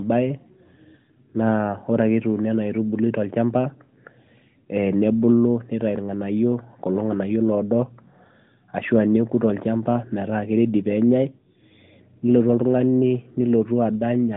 baye naa ore ake ituuno ena aitubului tolchamba ee nebulu nitayu irng'anayio enkolong' nayiu iloodo ashu aa neeku tolchamba metaa ke ready pee enyai nilotu oltung'ani nilotu adany